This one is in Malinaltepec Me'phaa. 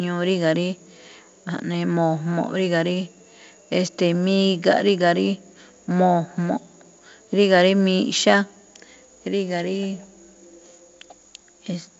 ríga̱ rí ja̱ꞌnee mo̱jmo̱ꞌ, ríga̱ rí, e̱ste̱e̱, miga̱ꞌ, ríga̱ rí mo̱jmo̱ꞌ, ríga̱ rí miꞌxá, ríga̱ rí,